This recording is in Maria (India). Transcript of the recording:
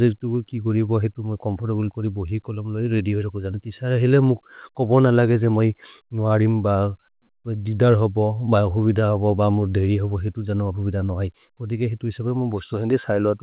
सुब्जेच्त् कोइ कि घोरिब, हेतु मै चोम्फोर्तब्ले कोरि बोहि कोलम् लहि। रेअद्य् होरको जन, तिसर हेले मुक्, कबोन लगे ज मै, नुअरिम् ब, जिदर् हप, ब अभुबिद हप। ब मोर् देरि हप, हेतु जन अभुबिद नहि, कोदिके हेतु इसबर मो भोक्स्तु खिने, सैलो